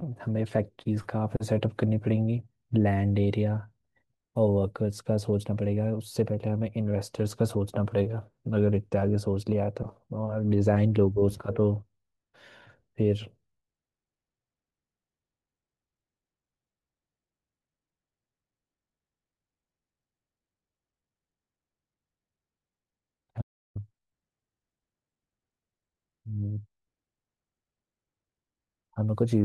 हमें फैक्ट्रीज कहाँ पे सेटअप करनी पड़ेंगी लैंड एरिया और वर्कर्स का सोचना पड़ेगा उससे पहले हमें इन्वेस्टर्स का सोचना पड़ेगा अगर इतने आगे सोच लिया तो और डिज़ाइन लोगोस का तो फिर अ, हमें कुछ